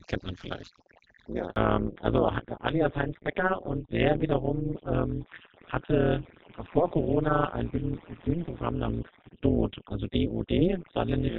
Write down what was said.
kennt man vielleicht. Ja. Ähm, also alias Heinz Becker und der mhm. wiederum ähm, hatte vor Corona ein Bühnen Bühnenprogramm namens DOD, also DOD, saarländisch mhm.